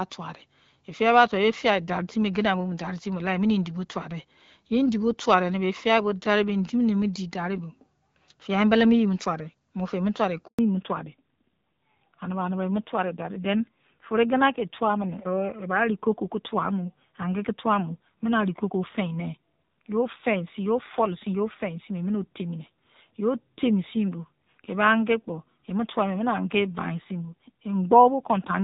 tuwa dei, fiyai dari timi, egina tuwadei, yei indi bo emu tuwadei, yei indi bo emotuwaseinbo, bei fiyai mai daride, fiyai emibelemayi emo tuwadei mufu emu tuwadei, kun emo tuwadei, mufu emu tuwadei, kun emo tuwadei, anebrame emu towasin bo daride, then furu egina kei emu tawadei mu kpo, eba arigogi kei tuwayo, anyin tuwaya kpo emine aririgo fein nei, yoi ofulogin bo yoi temi ney yor temi sei bo bai angi kpo emu tuwaemi emeni angi bain sein boi enkpo kon aki tangbi